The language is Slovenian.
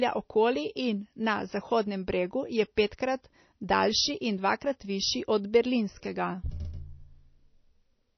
okoli in na Zahodnem bregu je petkrat daljši in dvakrat višji od berlinskega.